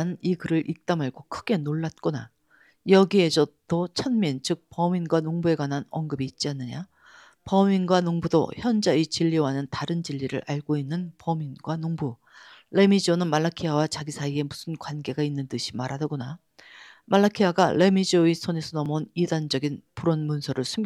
난 이 글을 읽다 말고 크게 놀랐구나. 여기에저도 천민 즉 범인과 농부에 관한 언급이 있지 않느냐? 범인과 농부도 현자의 진리와는 다른 진리를 알고 있는 범인과 농부. 레미지오는 말라키아와 자기 사이에 무슨 관계가 있는 듯이 말하더구나. 말라키아가 레미지오의 손에서 넘어온 이단적인 불온 문서를